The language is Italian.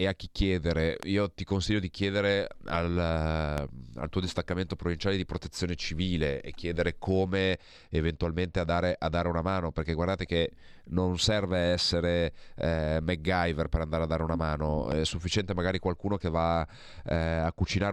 a chi chiedere, io ti consiglio di chiedere al, eh, al tuo distaccamento provinciale di protezione civile e chiedere come eventualmente a dare, a dare una mano, perché guardate che non serve essere eh, MacGyver per andare a dare una mano, è sufficiente magari qualcuno che va eh, a cucinare